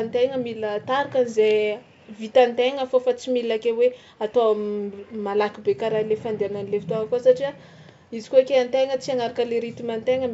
atan-tegna mila ata arakan'zay vitan-tegna fao fa tsy mila ke hoe atao m- malaky be karaha le fandehanan'le fitaova koa satria izy koa ke an-tena tsy hanaraka le rythme an-tena